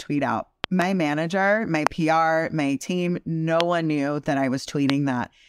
tweet out. My manager, my PR, my team, no one knew that I was tweeting that.